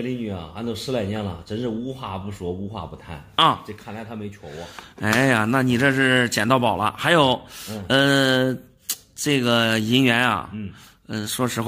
邻居啊，俺都十来年了，真是无话不说，无话不谈啊。这看来他没缺我。哎呀，那你这是捡到宝了。还有，嗯，这个银元啊，嗯。嗯，说实